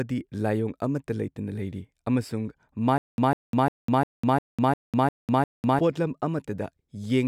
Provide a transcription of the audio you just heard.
ꯂꯥꯏꯑꯣꯡ ꯑꯃꯠꯇ ꯂꯩꯇꯅ ꯂꯩꯔꯤ ꯑꯃꯁꯨꯡ ꯃꯥꯢ ꯄꯣꯠꯂꯝ ꯑꯃꯠꯇꯗ ꯌꯦꯡꯕ